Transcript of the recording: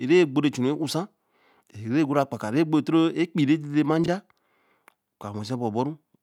rēe gbo re echure ōww ean re gbo akaka re gbo o toro epeii re den-den ma nja oka wen se be boru,